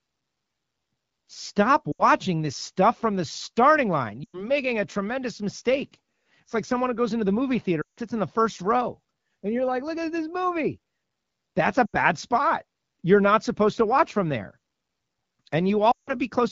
Stop watching this stuff from the starting line. making a tremendous mistake. It's like someone who goes into the movie theater sits in the first row and you're like, look at this movie. That's a bad spot. You're not supposed to watch from there. And you all be close